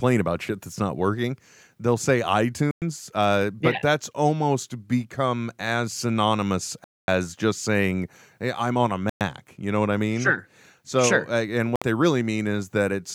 about shit that's not working, they'll say iTunes. Uh, but yeah. that's almost become as synonymous as just saying hey, I'm on a Mac. You know what I mean? Sure. So, sure. uh, and what they really mean is that it's